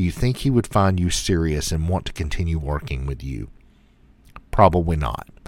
you think he would find you serious and want to continue working with you? Probably not.